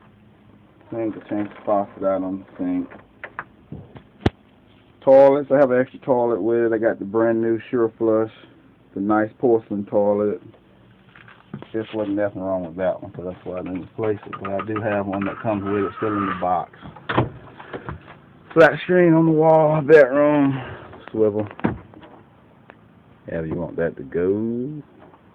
I think I changed the faucet out on the sink. Toilets. I have an extra toilet with it. I got the brand new Sure Flush. It's a nice porcelain toilet. Just wasn't nothing wrong with that one, so that's why I didn't replace it. But I do have one that comes with it still in the box. Flat screen on the wall, bedroom, swivel. Have you want that to go.